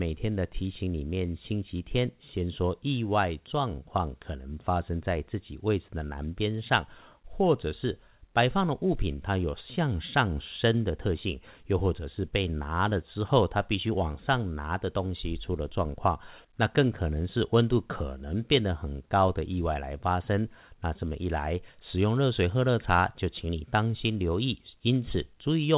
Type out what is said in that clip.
每天的提醒里面，星期天先说意外状况可能发生在自己位置的南边上，或者是。摆放的物品，它有向上升的特性，又或者是被拿了之后，它必须往上拿的东西出了状况，那更可能是温度可能变得很高的意外来发生。那这么一来，使用热水喝热茶，就请你当心留意。因此，注意用